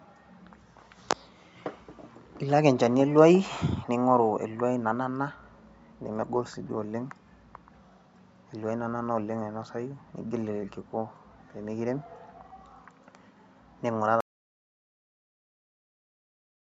Iloki ake enchani eluaai, ning'oru eluaai nanana nemegol sii duo oleng' eluaai nanana oleng' nainosayu nigil irkiku pee mikirem ning'uraa